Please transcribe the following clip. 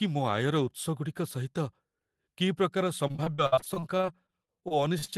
କି ମୋ ଆୟର ଉତ୍ସଗୁଡ଼ିକ ସହିତ କି ପ୍ରକାର ସମ୍ଭାବ୍ୟ ଆଶଙ୍କା ଓ